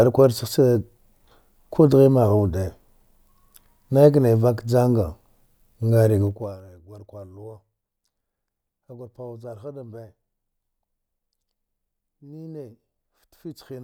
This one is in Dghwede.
che ku fghi magha wude naiknai vak janga gwar kwaluwa kagur pagh vjarha dambe nini fta fich hina